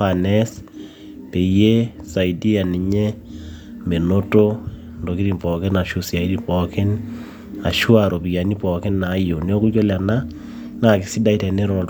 nees peyie isaidia ninye menoto intokitin pookin ashu isiaitin pookin ashua ropiyiani pookin nayieu neeku yiolo ena naa kisidai tenirura